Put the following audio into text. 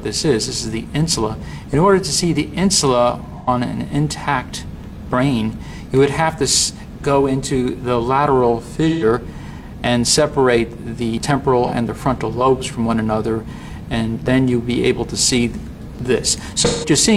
this is, this is the insula, in order to see the insula on an intact brain, you would have to go into the lateral fissure and separate the temporal and the frontal lobes from one another, and then you'll be able to see this. So you're seeing